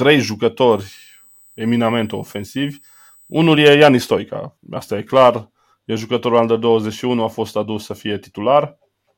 trei jucători eminamente ofensivi. Unul e Iani Stoica, asta e clar, e jucătorul al de 21, a fost adus să fie titular.